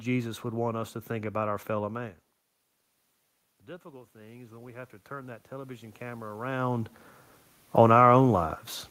Jesus would want us to think about our fellow man. The difficult thing is when we have to turn that television camera around on our own lives.